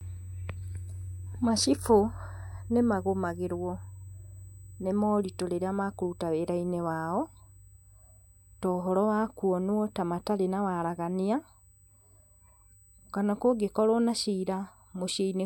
Macibũ nĩmagũmagĩrwo nĩ moritũ rĩrĩa mekũruta wĩrainĩ wao, tohoro wa kwonwo ta matarĩ na waragania, kana kũngĩkorwo na cira mũciĩinĩ